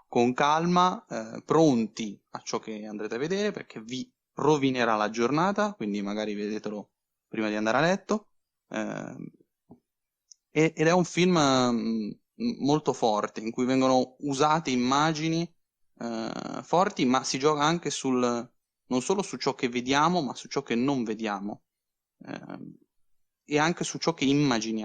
con calma, eh, pronti a ciò che andrete a vedere perché vi rovinerà la giornata, quindi magari vedetelo prima di andare a letto. Eh, ed è un film mm, molto forte in cui vengono usate immagini eh, forti, ma si gioca anche sul, non solo su ciò che vediamo, ma su ciò che non vediamo ehm, e anche su ciò che immaginiamo.